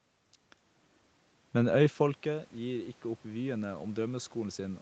Men øyfolket gir ikke opp vyene om drømmeskolen sin, og har